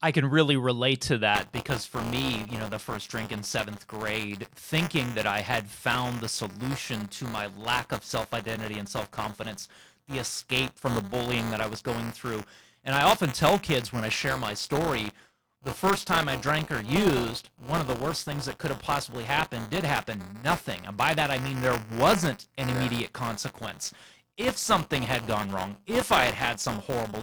I can really relate to that because for me, you know, the first drink in seventh grade, thinking that I had found the solution to my lack of self identity and self confidence the escape from the bullying that I was going through. And I often tell kids when I share my story, the first time I drank or used, one of the worst things that could have possibly happened did happen nothing. And by that, I mean there wasn't an immediate yeah. consequence. If something had gone wrong, if I had had some horrible